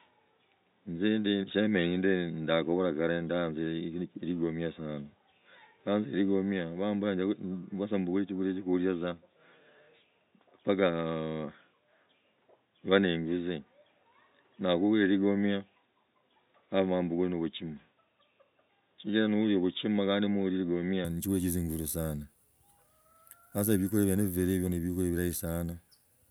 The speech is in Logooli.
Nzi ndi shiamenyi nde ndakubola kali ndayanza ligomia sana ndayanza ligomia bambolako tsa sasa mbukuli chakulia chakulia tza mbaka mbe neinguzi nyala kubugula ligomia ama mbugule nobuchima sichira nolia buchima kandi nolie ne ligomia ne chokula chie chingubu sana. Sasa biokulia biene bibi hibio no biokulia bilahi sana.